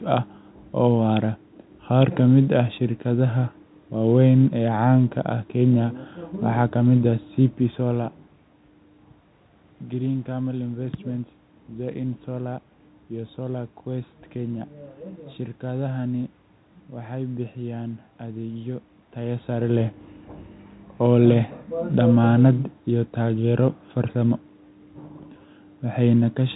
ah oo waara. Qaar ka mid ah shirkadaha waaweyn ee caan ka ah Kenya waxaa ka mid ah CP Solar, Ecoverse Solutions, Green Camel Investments, Zaion Solar, iyo Solar Quest Kenya. Shirkadahani waxay bixiyaan adeegyo tayo sare leh oo leh dammaanad iyo taageero farsamo, waxayna ka